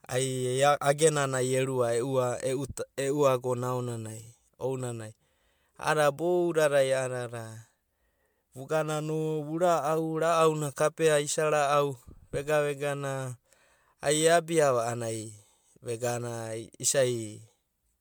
ai nana ai erua, ai e’u agena ai erua, eu agona agona aonanai a’ada bouda a’dada, vugana no varu’au, ra’auna kapea isa ra’au, vega vega na, ai eabia va a’anamna, ai vegana isai